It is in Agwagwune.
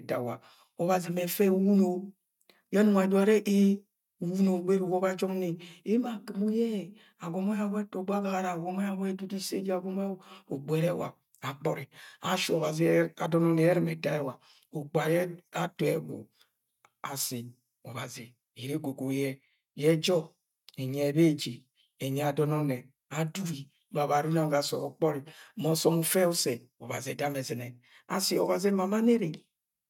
ẹta, Ọbazi mẹ ẹfẹ uwuno yẹ anọng adoro arẹ ee! Uwuno gberuk u wọbọ ajọk ni. Emo ak̵imo yẹ agọmọ awa etọgbọ agagara, agọmọ yẹ awa ẹdudu isẹ jẹ. Agọmọ yẹ awa, Ukpuga ẹrẹ ẹwa. Ashi Ọbazi eto adọn yẹ er̵ima ẹta wa, ukpuga yẹ ato ẹgwu ashi Obazi ere egogoi yẹ, yẹ ujọk, enyi yẹ beji, ẹnyi ẹ adọn ọnnẹ. Adugi gabọ arinang ga sọọd ọkpọri. Ma ọsọm ufẹ yẹ ọsẹ, Ọbazi ẹda mọ ẹz̵inẹ. Ashi Ọbazi ema ma nọ ẹrẹ.